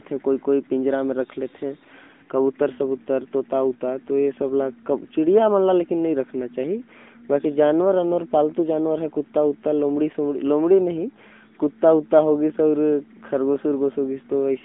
भी पिंजरा म नही रखना